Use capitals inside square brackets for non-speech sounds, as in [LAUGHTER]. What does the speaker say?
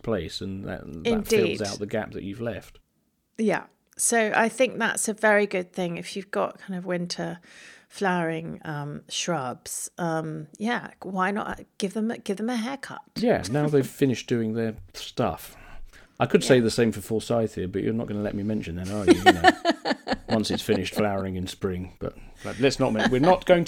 place, and that, that fills out the gap that you've left. Yeah. So I think that's a very good thing if you've got kind of winter flowering um, shrubs. Um, yeah, why not give them give them a haircut? Yeah, now they've [LAUGHS] finished doing their stuff. I could yeah. say the same for Forsythia, but you're not going to let me mention that, are you? you know? [LAUGHS] once it's finished [LAUGHS] flowering in spring. But let's not. We're not going